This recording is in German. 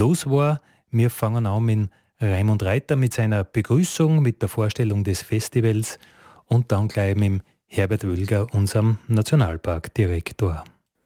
los war. Wir fangen an mit Raimund Reiter mit seiner Begrüßung, mit der Vorstellung des Festivals und dann gleich mit Herbert Wölger, unserem Nationalparkdirektor.